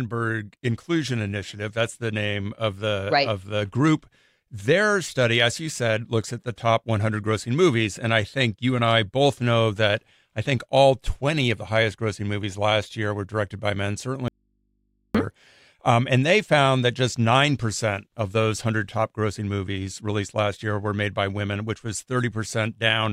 Annenberg Inclusion Initiative. That's the name of the right. of the group their study, as you said, looks at the top 100 grossing movies. And I think you and I both know that I think all 20 of the highest grossing movies last year were directed by men. Certainly were. Um, and they found that just 9% of those 100 top grossing movies released last year were made by women, which was 30% down